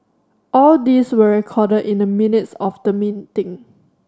all these were recorded in the minutes of the meeting